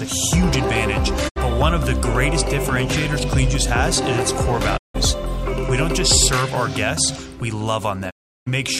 a huge advantage, but one of the greatest differentiators Clean Juice has is its core values. We don't just serve our guests, we love on them, make